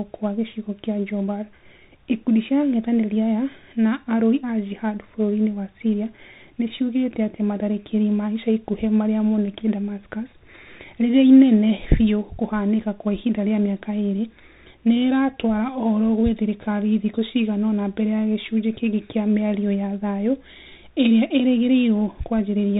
kwa gĩcigo kĩa Jobar. Ikundi cia ang'ethanĩri aya na arũi a Jihad bũrũri-inĩ wa Syria niciugĩte atĩ matharĩkĩra ma ica ikuhĩ marĩa monekanire Damascus , rĩrĩa inene biu kũhanĩka kwa ihinda rĩa mĩaka ĩrĩ , nĩrĩratwara ũhoro gwĩ thirikari thikũ cigana ona mbere ya gĩcunjĩ kĩngi kĩa mĩario ya thayũ ĩrĩa ĩrĩgĩrĩirwo kwanjĩrĩria